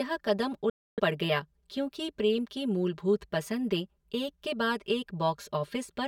यह कदम पड़ गया क्योंकि प्रेम की मूलभूत पसंदें एक के बाद एक बॉक्स ऑफ़िस पर